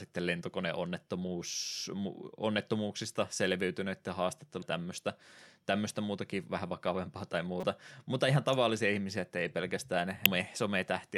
sitten lentokoneonnettomuus, onnettomuuksista selviytyneiden haastatteluita tämmöistä, tämmöistä muutakin vähän vakavempaa tai muuta. Mutta ihan tavallisia ihmisiä, että ei pelkästään some, tähtiä